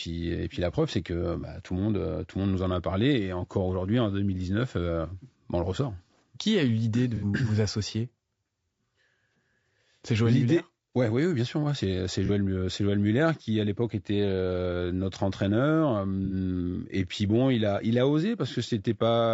puis, et puis la preuve, c'est que bah, tout, le monde, euh, tout le monde nous en a parlé. Et encore aujourd'hui, en 2019, euh, bah, on le ressort. Qui a eu l'idée de vous, vous associer C'est Joël L'idée ouais, oui, bien sûr. c'est, c'est, Joël, c'est Joël Muller qui, à l'époque, était euh, notre entraîneur. Hum, et puis bon, il a, il a osé parce que c'était pas